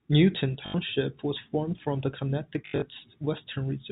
Newton Township was formed from the Connecticut Western Reserve.